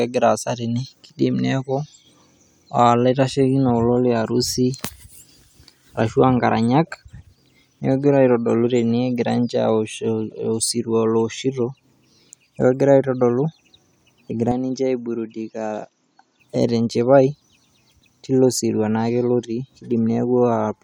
kegira aasa tene naa kidim neeku uh, ilaitashekinok kulo liarusi ashua nkaranyak negira aitodolu tene egira ninche awosh osirua lowoshito egira aitodolu egira ninche aiburudika neeta enchipai tilo sirua naake lotii idim neeku aor